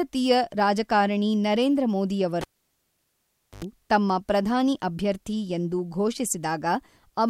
ಭಾರತೀಯ ರಾಜಕಾರಣಿ ನರೇಂದ್ರ ಮೋದಿಯವರನ್ನು ತಮ್ಮ ಪ್ರಧಾನಿ ಅಭ್ಯರ್ಥಿ ಎಂದು ಘೋಷಿಸಿದಾಗ